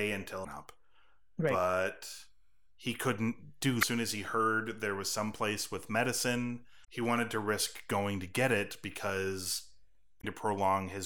until up. Right. But he couldn't do soon as he heard there was some place with medicine, he wanted to risk going to get it because to prolong his